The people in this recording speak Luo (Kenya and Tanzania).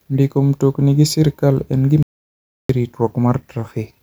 Ndiko mtokni gi sirkal en gima ritruok mar trafik.